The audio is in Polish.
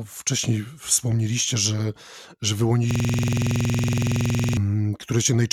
wcześniej wspomnieliście, że, że wyłoniliście mm, które się